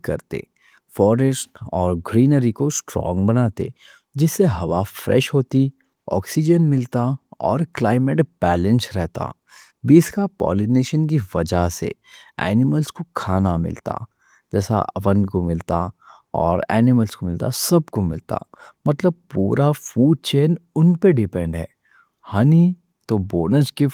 کرتے فلوریشن اور گرینری کو سٹرونگ بناتے جس سے ہوا فریش ہوتی، اکسیجن ملتا اور کلائمیٹ بیلنس رہتا بیس کا پولینیشن کی وجہ سے اینیملز کو کھانا ملتا، جیسا اُن کو ملتا اور اینیملز کو ملتا، سب کو ملتا مطلب پورا فوڈ چین ان پہ ڈیپینڈ ہے ہنی تو بونس گفٹ